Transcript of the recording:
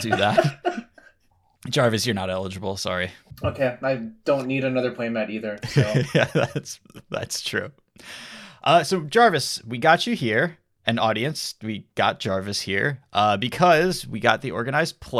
do that. Jarvis, you're not eligible. Sorry. Okay, I don't need another playmat either. So. yeah, that's that's true. Uh, so Jarvis, we got you here an audience. We got Jarvis here uh, because we got the organized play